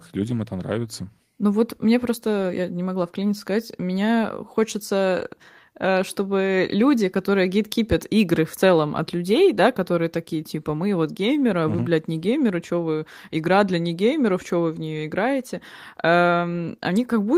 людям это нравится. Ну вот мне просто, я не могла в вклиниться сказать, меня хочется э, чтобы люди, которые гидкипят игры в целом от людей, да, которые такие, типа, мы вот геймеры, а вы, блядь, не геймеры, что вы, игра для не геймеров, что вы в нее играете, эм, они как